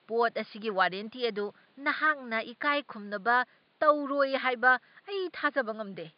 ꯄꯣꯠ ꯑꯁꯤꯒꯤ ꯋꯥꯔꯦꯟꯇꯤ ꯑꯗꯨ ꯅꯍꯥꯛꯅ ꯏꯀꯥꯏꯈꯨꯝꯅꯕ ꯇꯧꯔꯣꯏ ꯍꯥꯏꯕ ꯑꯩ ꯊꯥꯖꯕ ꯉꯝꯗꯦ ꯫